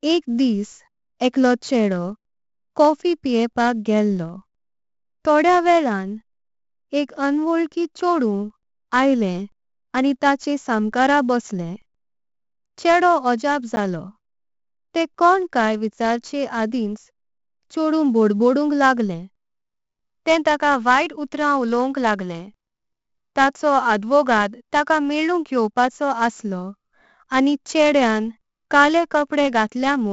एक दिस एकलो चेडो कॉफी पिवेपाक गेल्लो। तोडेया वेल्लां एक अन्वोलकी चोडू आयले आनी। ताचे समकारा बसलें चेडो ओजप जालो तेम। कोंण कै विचारचे अदिंच चोडू बोडबोडुंक लगले। तेम तका वैत्त उत्रां उलओंक लगले ताचो अदवगाध। तका मेळ्ळुंक येवचो आसलो आनी चेडेंन काले कपडे। घातलेआ